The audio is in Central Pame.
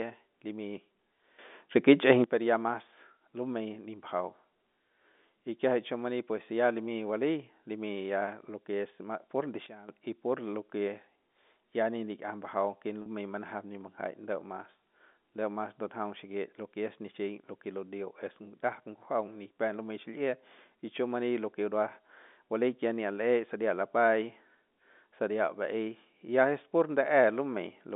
limi re kichꞌijiñ per ya mas lumey nip mbajau y kiajai chiu mani pues ya limiy bali limy ya lo ke ya es ya pur ndixial y pur lo ke ya nip likiajam mbajau ke nlumei manajap nip mbanjaik ndeu mas ndeu mas ndunjaung xikit lo ke es nichiñ lo ke ludiu lo ke es ndajap ngujuaung nipep lumey xil'ie y chiu mani lo ke burua balik ya ni'iat le'eik saria lapay saria baey ya es pur ndae lemey lo